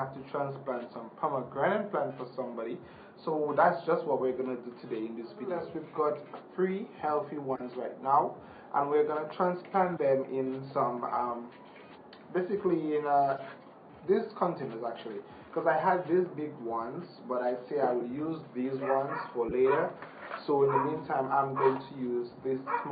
have to transplant some pomegranate plant for somebody. So that's just what we're gonna do today in this video. Yes, we've got three healthy ones right now, and we're gonna transplant them in some, um, basically in a uh, these containers actually because I had these big ones but I say I would use these ones for later so in the meantime, I'm going to use this